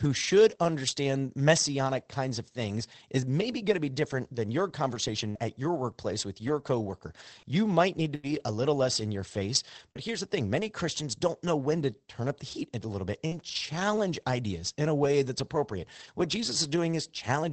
who should understand messianic kinds of things is maybe going to be different than your conversation at your workplace with your coworker. You might need to be a little less in your face, but here's the thing many Christians don't know when to turn up the heat a little bit and challenge ideas in a way that's appropriate. What Jesus is doing is challenging